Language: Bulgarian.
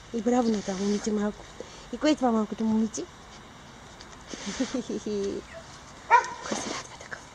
И браво на това момиче малко. И кое е това малкото момиче? Кой се радва така?